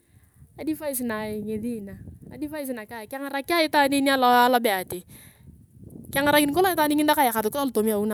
advice ngina ngesi na. Advice nakaa kengarak ayong itaan en alowai alobe ati, kengarakini kolong ayong itaan ngini na kayakarit kolong ayong alotooma awi